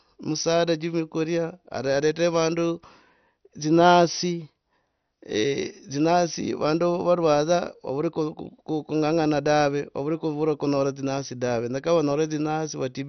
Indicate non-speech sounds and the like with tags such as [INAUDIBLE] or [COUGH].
msaada cha vyakurya. aret [HESITATION] vandu dzinyasi. eehdzinyasi. Vandu varwaza vavuri ku kungangana dave. vavuri kuvura kunyara dzinyasi dave. Kenyaka vanyore dzinyasi vatibiwe